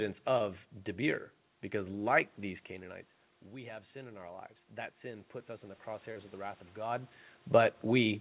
of Debir, because like these Canaanites, we have sin in our lives. That sin puts us in the crosshairs of the wrath of God, but we,